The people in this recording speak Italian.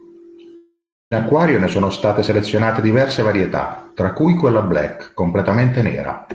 acquario ne sono state selezionate diverse varietà, tra cui quella "black", completamente nera.